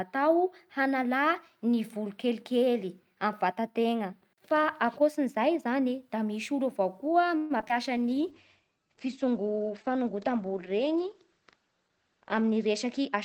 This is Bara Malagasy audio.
natao hanala ny volo kelikely amy vatà tegna fa kôatsin'izay zany da misy olo avao koa mampiasa ny fitsongo fanogotam-bolo reny amin'ny resaky